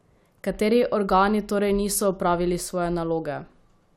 Kateri organi torej niso opravili svoje naloge?